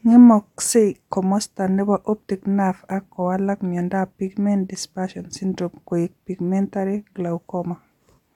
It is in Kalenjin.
Ng'emaksei komasta nebo optic nerve ak kowalak miondop pigment dispersion syndrome koek pigmentary glaucoma.